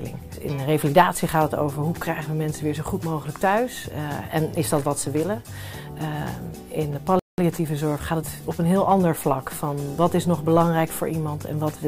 In de revalidatie gaat het over hoe krijgen we mensen weer zo goed mogelijk thuis eh, en is dat wat ze willen. Ehm, in de palliatieve zorg gaat het op een heel ander vlak van wat is nog belangrijk voor iemand en wat